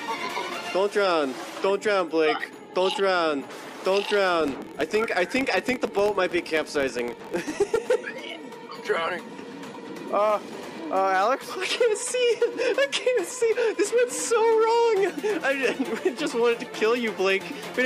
Don't drown. Don't drown, Blake. Don't drown. Don't drown. I think, I think, I think the boat might be capsizing. drowning. Uh, uh, Alex? I can't see. I can't see. This went so wrong. I just wanted to kill you, Blake. We didn't